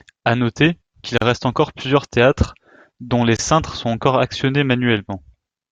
A noté, qu'ils restent encore plusieurs théâtres, dont les cintres sont encore actionné manuellement.